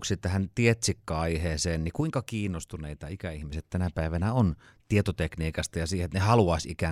tähän tietsikka-aiheeseen, niin kuinka kiinnostuneita ikäihmiset tänä päivänä on tietotekniikasta ja siihen, että ne haluaisi ikään